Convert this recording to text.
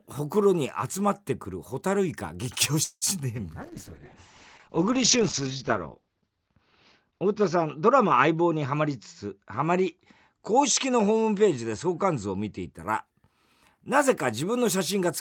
ほくろに集まってくるホタルイカ激推しネーム何それ小栗旬辻太郎太田さんドラマ「相棒」にはまりつつはまり公式のホームページで相関図を見ていたらなぜか自分の写真が使